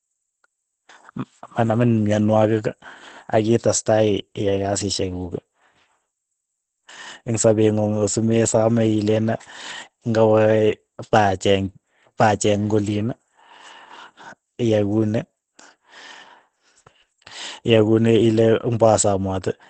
manamin myonwogik akitestai iiai kasishek kuuk, ingsapeet ng'ung simesame ileen ng'awa pacheeng pacheeng ing'oliin, iai kuni, iai kuni ile mbosamate